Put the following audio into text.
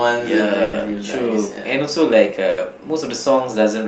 ya true and also like uh most of the song doesn't